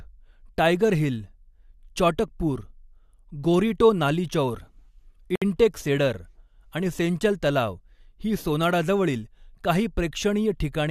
tiger Hill, Chatakpur, गोरीटो नालीचौर, इंटेक सेडर आणि सेंचल तलाव ही सोनाडाजवळील काही प्रेक्षणीय ठिकाणे